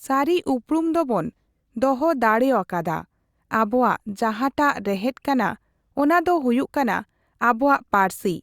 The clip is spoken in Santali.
ᱥᱟᱨᱤ ᱩᱯᱨᱩᱢ ᱫᱚᱵᱚᱱ ᱫᱚᱦᱚ ᱫᱟᱲᱮᱣᱟᱠᱟᱫᱟ᱾ ᱟᱵᱚᱣᱟᱜ ᱡᱟᱦᱟᱸᱴᱟᱜ ᱨᱮᱦᱮᱫ ᱠᱟᱱᱟ, ᱚᱱᱟᱫᱚ ᱦᱩᱭᱩᱜ ᱠᱟᱱᱟ ᱟᱵᱚᱣᱟᱜ ᱯᱟᱹᱨᱥᱤ᱾